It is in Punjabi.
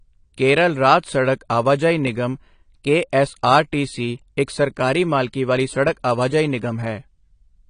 ਕੇਰਲ ਰਾਜ ਸੜਕ ਆਵਾਜਾਈ ਨਿਗਮ K. S. R. T. C. ਇੱਕ ਸਰਕਾਰੀ ਮਾਲਕੀ ਵਾਲੀ ਸੜਕ ਆਵਾਜਾਈ ਨਿਗਮ ਹੈ।